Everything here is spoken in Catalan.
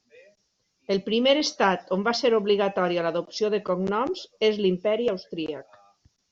El primer estat on va ser obligatòria l'adopció de cognoms és l'Imperi austríac.